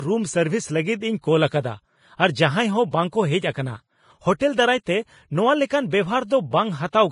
ᱨᱩᱢ service ᱞᱟᱹᱜᱤᱫ ᱤᱧ ᱠᱚᱞ ᱟᱠᱟᱫᱟ, ᱟᱨ ᱡᱟᱦᱟᱸᱭ ᱦᱚᱸ ᱵᱟᱝ ᱠᱚ ᱦᱮᱡ ᱟᱠᱟᱱᱟ ᱾ ᱦᱳᱴᱮᱞ ᱫᱟᱨᱟᱭ ᱛᱮ ᱱᱚᱶᱟ ᱞᱮᱠᱟᱱ ᱵᱮᱣᱦᱟᱨ ᱫᱚ ᱵᱟᱝ ᱦᱟᱛᱟᱣ